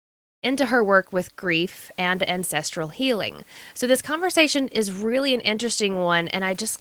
into her work with grief and ancestral healing. So, this conversation is really an interesting one, and I just